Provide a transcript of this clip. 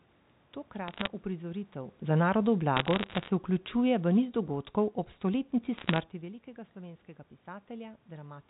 Tokratna uprizoritev Za narodov blagor pa se vključuje v niz dogodkov ob stoletnici smrti velikega slovenskega pisatelja, dramatika